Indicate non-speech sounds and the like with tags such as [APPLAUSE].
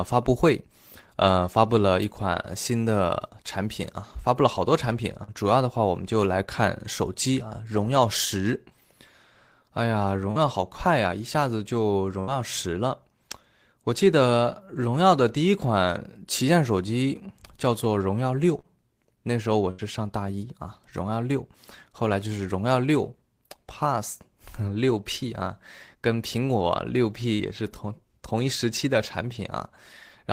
发布会。呃，发布了一款新的产品啊，发布了好多产品啊。主要的话，我们就来看手机啊，荣耀十。哎呀，荣耀好快呀，一下子就荣耀十了。我记得荣耀的第一款旗舰手机叫做荣耀六，那时候我是上大一啊。荣耀六，后来就是荣耀六 Plus [LAUGHS] 六 P 啊，跟苹果六 P 也是同同一时期的产品啊。然